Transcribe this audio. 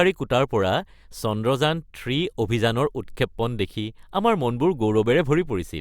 শ্ৰীহাৰিকোটাৰ পৰা চন্দ্ৰযান-৩ অভিযানৰ উৎক্ষেপণ দেখি আমাৰ মনবোৰ গৌৰৱেৰে ভৰি পৰিছিল।